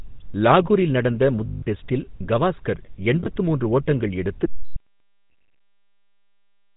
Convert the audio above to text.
லாகூரில் நடந்த முதல் டெஸ்டில் கவாஸ்கர் எண்பத்து மூன்று ஓட்டங்கள் எடுத்து